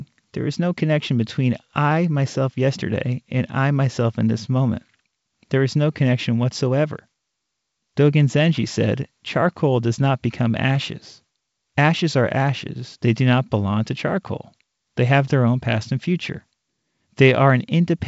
there is no connection between I myself yesterday and I myself in this moment. There is no connection whatsoever. Dogen Zenji said, charcoal does not become ashes. Ashes are ashes, they do not belong to charcoal. They have their own past and future. They are an independent